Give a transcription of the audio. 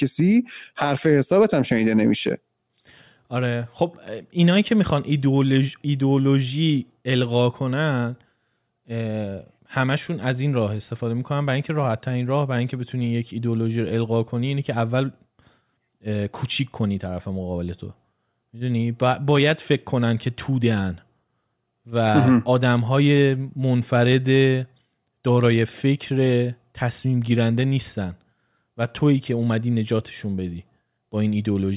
کسی حرف حسابت هم شنیده نمیشه آره خب اینایی که میخوان ایدئولوژی, ایدئولوژی القا کنن همشون از این راه استفاده میکنن برای اینکه راحت این راه برای اینکه بتونی یک ایدولوژی رو القا کنی اینه که اول کوچیک کنی طرف مقابل تو میدونی باید فکر کنن که تودن و آدم های منفرد دارای فکر تصمیم گیرنده نیستن و تویی که اومدی نجاتشون بدی با این ایدئولوژی